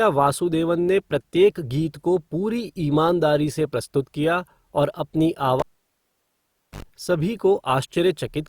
वासुदेवन ने प्रत्येक गीत को पूरी ईमानदारी से प्रस्तुत किया और अपनी आवाज़ सभी को आश्चर्यचकित